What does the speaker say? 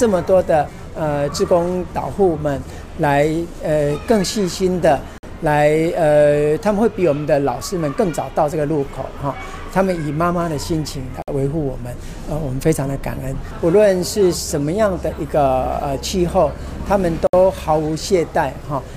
么多的呃志工导护们来呃更细心的。来，呃，他们会比我们的老师们更早到这个路口，哈。他们以妈妈的心情来维护我们，呃，我们非常的感恩。无论是什么样的一个呃气候，他们都毫无懈怠，哈，